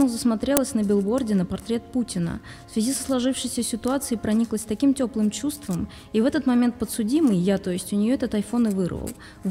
мол, засмотрелась на билборде на портрет Путина. В связи со сложившейся ситуацией прониклась таким теплым чувством, и в этот момент подсудимый, я, то есть у нее этот айфон и вырвал.